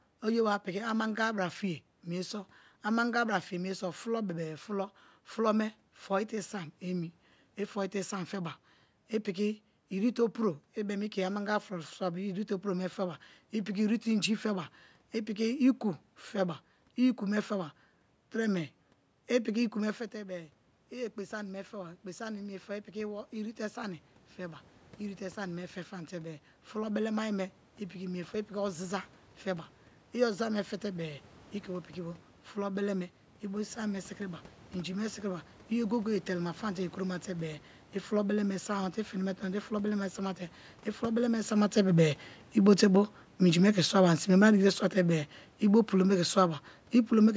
ye wa piki ama angaga-a bra fiye mie so amangaga-a bra fiye me fulo bebe-e fulo, fulo me foi te isam emi, i foi te isam feba i meni piki irite opuro i be-em i ke amangaga-a fulo soi bebe-e i ire te opuro swaba, i piki ire-te ingi feba, i piki iku feba i iku me feba tre me i piki iku me fete bebe-e i ekpe sani me feba, ekpe sani mie feba i piki iwo ine te sani feba, i ire te sani me fe famte fulo bele ma ye me i piki mie feba i piki oziza feba i oziza me fete be-e i ke bo piki bo fulo bele me i bo isam me sikiriba inji me sikiriba i ye goye-goye telema famate ke kuroma te-e i fulo belema sama te i fulo beleme samate bebe-e i bote bo minji me ke swaba ani simebra diki te swate bebe-e i po pulo me ke swaba i pulo me ke